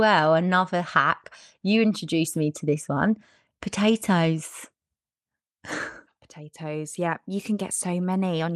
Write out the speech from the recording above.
well, another hack, you introduced me to this one potatoes. potatoes, yeah. You can get so many on